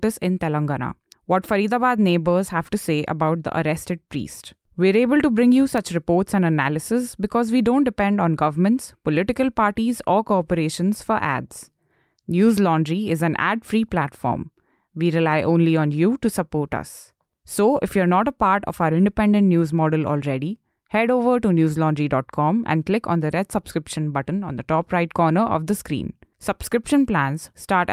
in Telangana What Faridabad Neighbors Have to Say About the Arrested Priest. We're able to bring you such reports and analysis because we don't depend on governments, political parties, or corporations for ads. News Laundry is an ad free platform. We rely only on you to support us. So, if you're not a part of our independent news model already, head over to newslaundry.com and click on the red subscription button on the top right corner of the screen. Subscription plans start